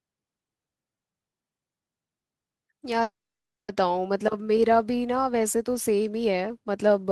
यार बताऊं मतलब मेरा भी ना वैसे तो सेम ही है मतलब